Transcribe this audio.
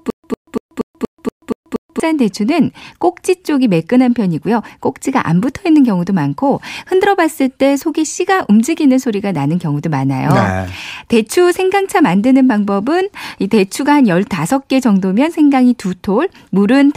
수입산 대추는 꼭지 쪽이 매끈한 편이고요. 꼭지가 안 붙어 있는 경우도 많고 흔들어 봤을 때 속이 씨가 움직이는 소리가 나는 경우도 많아요. 네. 대추 생강차 만드는 방법은 이 대추가 한 15개 정도면 생강이 두톨 물은